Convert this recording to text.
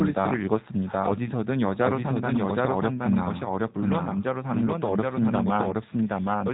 읽었습니다. 어디서든 여자로 산다는 것이 어렵구나. 물론 남자로 사는 것도 어렵습니다만